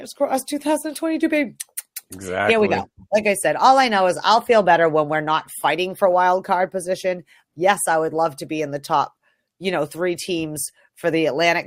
crossed, 2022, baby. Exactly. Here we go. Like I said, all I know is I'll feel better when we're not fighting for wild card position. Yes, I would love to be in the top, you know, three teams for the Atlantic